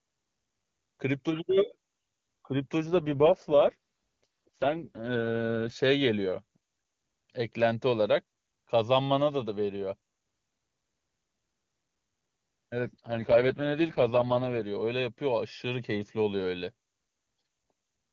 Kriptocuda, kriptocuda bir buff var. Sen e, şey geliyor eklenti olarak kazanmana da da veriyor. Evet hani kaybetmene değil kazanmana veriyor. Öyle yapıyor aşırı keyifli oluyor öyle.